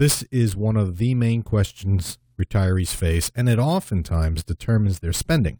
This is one of the main questions retirees face and it oftentimes determines their spending.